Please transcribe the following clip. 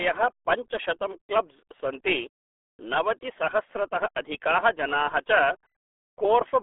पञ्चशतं क्लब्स् सन्ति, नवतिसहस्रतः अधिकाः जनाः च कोर्फबल्